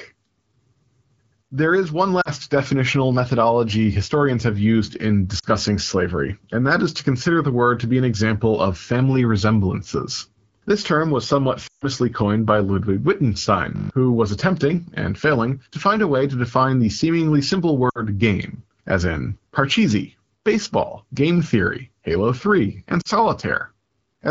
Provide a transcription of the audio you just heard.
There is one last definitional methodology historians have used in discussing slavery, and that is to consider the word to be an example of family resemblances. This term was somewhat famously coined by Ludwig Wittgenstein, who was attempting, and failing, to find a way to define the seemingly simple word game, as in Parcheesi, baseball, game theory, Halo 3, and solitaire. As